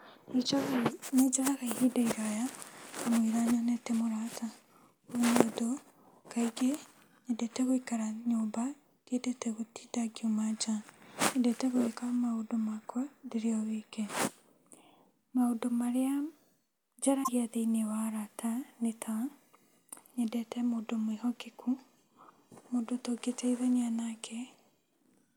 nĩnjoyaga, nĩnjoyaga ihinda iraya kamũira nyonete mũrata. ũũ nĩndũ kaingĩ nyendete gũikara nyũmba, ndienete gũtinda ngiuma nja. Nyendete gũĩka maũndũ makwa ndĩrĩ owike. Maũndũ marĩa njaragia thĩiniĩ wa arata nita, nyendete mũndũ mwĩhokeku, mũndũ tũngĩteithania nake